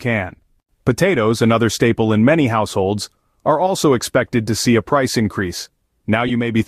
can. Potatoes, another staple in many households, are also expected to see a price increase. Now you may be